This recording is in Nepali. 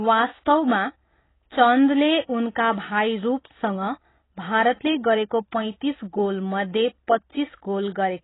वास्तवमा, चन्दले उनका भाइ रूपसँग भारतले गरेको पैँतिस गोलमध्ये पच्चिस गोल गरेका